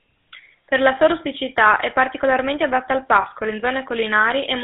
Per la sua rusticità, è particolarmente adatta al pascolo, in zone collinari e